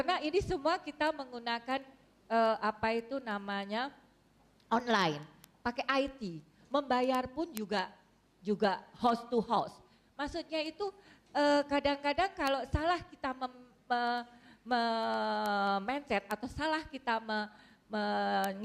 ini semua kita menggunakan uh, apa itu namanya online, pakai IT, membayar pun juga juga host to host. Maksudnya itu eh, kadang-kadang uh, kalau salah kita mem, me, me, atau salah kita me, mengisi